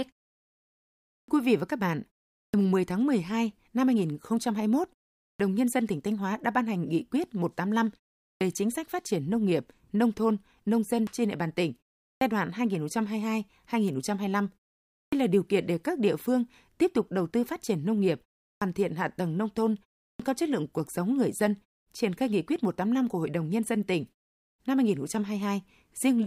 quý vị và các bạn, 10 tháng 12 năm 2021, Hội đồng Nhân dân tỉnh Thanh Hóa đã ban hành nghị quyết 185 về chính sách phát triển nông nghiệp, nông thôn, nông dân trên địa bàn tỉnh giai đoạn 2022-2025. Đây là điều kiện để các địa phương tiếp tục đầu tư phát triển nông nghiệp, hoàn thiện hạ tầng nông thôn, nâng cao chất lượng cuộc sống người dân, triển khai nghị quyết 185 của Hội đồng Nhân dân tỉnh. Năm 2022, riêng